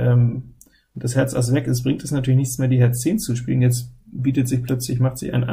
ähm, und das Herz Ass also weg ist, bringt es natürlich nichts mehr, die Herz 10 zu spielen. Jetzt bietet sich plötzlich, macht sich ein